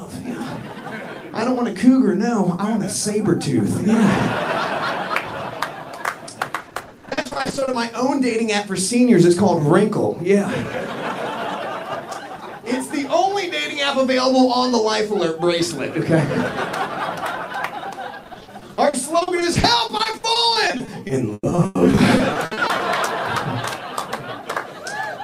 above. Yeah. I don't want a cougar. No, I want a saber tooth. Yeah. That's why I started my own dating app for seniors. It's called Wrinkle. Yeah. It's the only dating app available on the Life Alert bracelet. Okay. Our slogan is "Help! I've fallen in love."